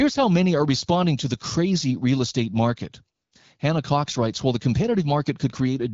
here's how many are responding to the crazy real estate market. Hannah Cox writes While the competitive market could create